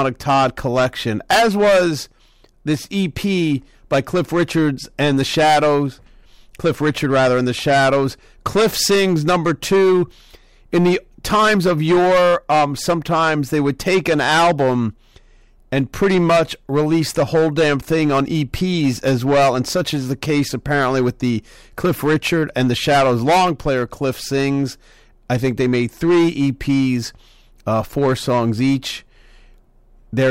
Todd collection, as was this EP by Cliff Richards and the Shadows. Cliff Richard, rather, and the Shadows. Cliff sings number two. In the times of yore, um, sometimes they would take an album and pretty much release the whole damn thing on EPs as well. And such is the case apparently with the Cliff Richard and the Shadows long player Cliff Sings. I think they made three EPs, uh, four songs each there